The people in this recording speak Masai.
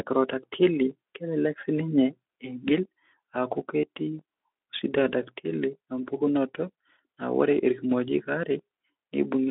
emacrodactyly kelelek siininye eigil aaku ketii osyndactyly, empukunoto naa ore irkimojik aare neibung'ieki